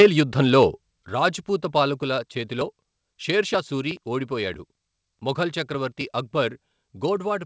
యుద్ధంలో రాజపూత్ పాలకుల చేతిలో షేర్ షా సూరి ఓడిపోయాడు, మొఘల్ చక్రవర్తి అక్బర్ గోడ్వాడ్